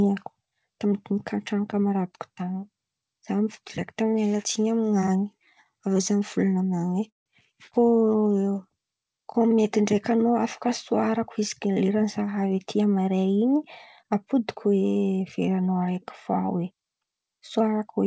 kiniako tamin̈'ny tokatran̈o ny kamaradiko tan̈y. Zah direkta miala tsin̈y amin̈any, avô zah mivolan̈a amin̈an̈y hoe: koa mety ndraiky an̈ô afaka soarako lera zah avy aty amaray in̈y, ampodiko oe veranao araiky vao in̈y soarako